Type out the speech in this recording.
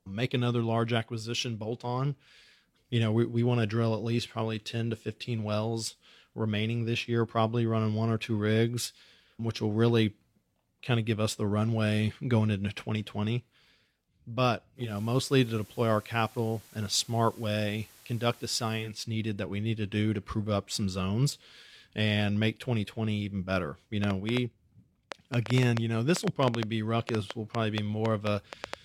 make another large acquisition bolt on. You know, we, we want to drill at least probably 10 to 15 wells remaining this year, probably running one or two rigs, which will really kind of give us the runway going into 2020. But, you know, mostly to deploy our capital in a smart way, conduct the science needed that we need to do to prove up some zones and make 2020 even better. You know, we, again, you know, this will probably be Ruckus will probably be more of a